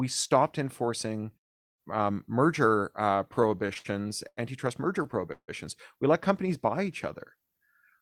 stopped enforcing um, merger uh, prohibitions antitrust merger prohibitions we let companies buy each other